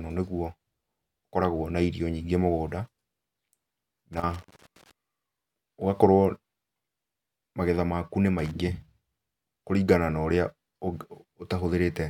nĩguo ũkoragũo na irio nyingĩ mũgũnda, na ũgakorwo magetha maku nĩ maingĩ kũringana na ũrĩa ũtahũthĩrĩte